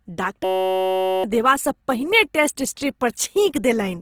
Doctor देबासँ पहिने test strip पर छीकि देलनि।